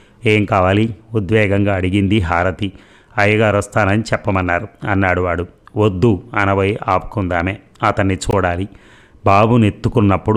ఏం కావాలి ఉద్వేగంగా అడిగింది హారతి అయ్యగారు వస్తానని చెప్పమన్నారు అన్నాడు వాడు వద్దు అనవై ఆపుకుందామే అతన్ని చూడాలి బాబుని ఎత్తుకున్నప్పుడు